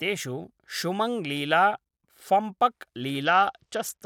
एतेषु शुमङ्ग् लीला, फम्पक लीला च